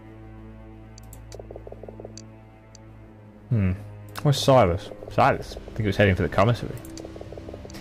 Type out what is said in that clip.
Hmm. Where's Silas? Silas. I think he was heading for the commissary.